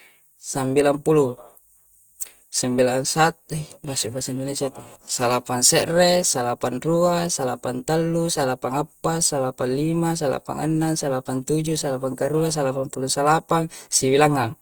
sambilang pulu. Sembilang satu, eh masuk bahasa indonesia itu, salapang se're, salapang rua, salapang tallu, salapang appa', salapang lima, salapang annang, salapang tuju, salapang karua, salapang pulo salapang, sibilangngang.